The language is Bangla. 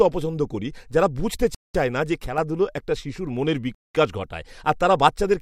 অপছন্দ করি যারা বুঝতে চায় না যে খেলাধূলা একটা শিশুর মনের বিকাশ ঘটায় আর তারা বাচ্চাদের